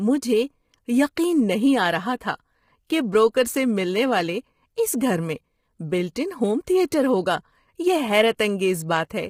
مجھے یقین نہیں آ رہا تھا کہ بروکر سے ملنے والے اس گھر میں بلٹ ان ہوم تھیٹر ہوگا۔ یہ حیرت انگیز بات ہے!